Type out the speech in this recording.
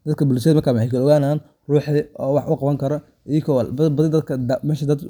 dadka bulshada marka waxakala oganayan ruxxi oo wax u Qawan karoh iyako dad bathi mesha waxa